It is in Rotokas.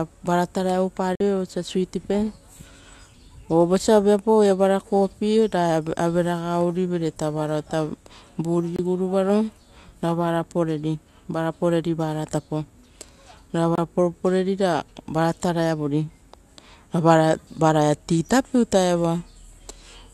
O vosa viapau kopi ra vuri guruva ouri ra vara poreri, ra vara togoviri ra vara tapiri,